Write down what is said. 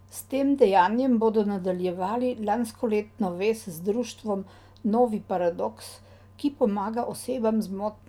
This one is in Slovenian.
S tem dejanjem bodo nadaljevali lanskoletno vez z društvom Novi Paradoks, ki pomaga osebam z